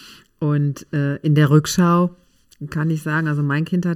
Und äh, in der Rückschau kann ich sagen, also mein Kind hatte